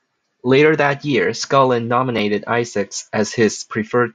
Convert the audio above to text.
Later that year, Scullin nominated Isaacs as his preferred